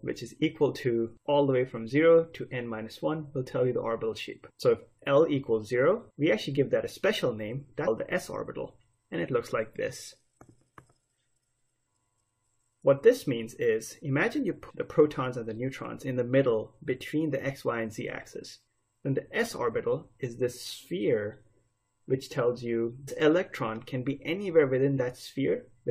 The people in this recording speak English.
which is equal to all the way from 0 to n minus 1, will tell you the orbital shape. So if L equals 0, we actually give that a special name. That's called the s orbital and it looks like this. What this means is, imagine you put the protons and the neutrons in the middle between the x, y, and z axis. Then the s orbital is this sphere which tells you electron can be anywhere within that sphere